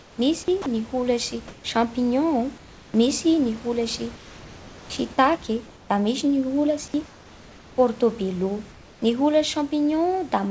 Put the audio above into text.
misy ny holatsy champignon, misy ny holatsy shiitaky e, da misy ny holatsy pôrtôbelô. Ny holatsy champignion da